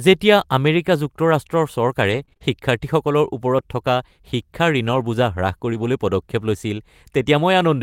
যেতিয়া আমেৰিকা যুক্তৰাষ্ট্ৰৰ চৰকাৰে শিক্ষাৰ্থীসকলৰ ওপৰত থকা শিক্ষা ঋণৰ বোজা হ্ৰাস কৰিবলৈ পদক্ষেপ লৈছিল তেতিয়া মই